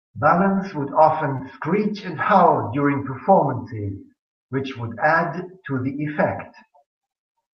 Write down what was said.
Balance would often screech and howl during performances, which would add to the effect.